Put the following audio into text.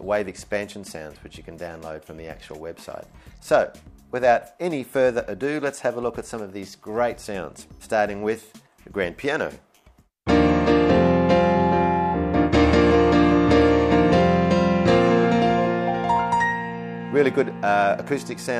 wave expansion sounds, which you can download from the actual website. So, without any further ado, let's have a look at some of these great sounds, starting with the grand piano. Really good uh, acoustic sound,